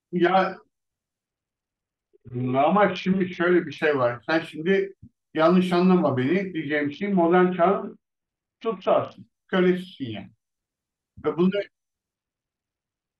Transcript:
ya ama şimdi şöyle bir şey var. Sen şimdi yanlış anlama beni. Diyeceğim şey modern çağın tutsağısın. Kölesisin yani. Ve bunu